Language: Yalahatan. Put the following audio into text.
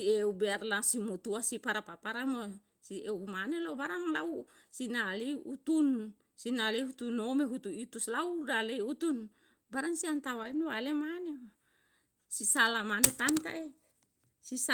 eu berlasung mutua si para papara moe si eu mane lo barang lau si nali utun, sinali hutuno'o me hutu itus lau dale utun, barang si an tawaen waele maneo, si salah mane tangkae, si